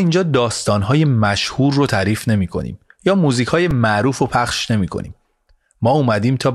اینجا داستانهای مشهور رو تعریف نمی کنیم یا موزیکهای معروف رو پخش نمی کنیم ما اومدیم تا